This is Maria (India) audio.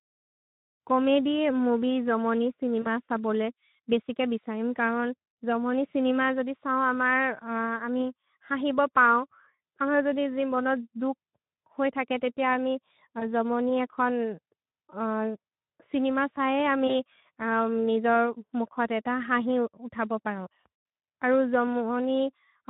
Comedy, movie, जोमोनि, cinema स बोले बेसिके बिसयेम्, करोन् जोमोनि चिनेम जोदि सओ अमर् अमि हहि ब पओ, अम जोदि जिम्बोन दुक् होइ थ केतेति अमि जोमोनि एकोन् चिनेम सए अमि निजोर् मुख देत हहि उथ ब पओ। अरु जोमोनि